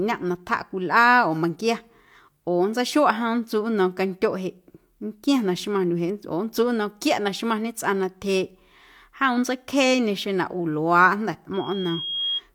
na tjaꞌ cwii lꞌaa oo meiⁿnquia oo nntseixuaꞌ jom nntsuꞌ nnoom candyoꞌ jeꞌ nnquiaⁿ na xmaⁿndyuꞌ jeꞌ oo nntsuꞌ nnoom quiaꞌ na xmaⁿñe tsꞌaⁿ na tyjeeꞌ jom nntseicjeeñe xeⁿ na ꞌu luaaꞌ jnda̱ tmo̱ⁿꞌ nnoom